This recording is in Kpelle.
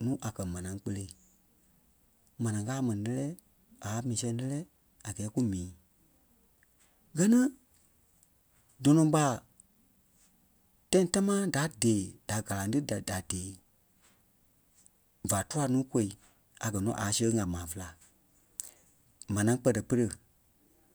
núu a kɛ̀ manaa kpele manaa káa a mɛni lɛ́lɛɛ aa mii sɛŋ lɛ́lɛɛ a gɛɛ ku mii. Gɛ́ ni dɔnɔ ɓa tãi támaa da dee da karaŋ ti tɛ- ta dee và tua nuu kói a kɛ́ nɔ a sẽŋ a maa féla. Manaa kpɛtɛ pere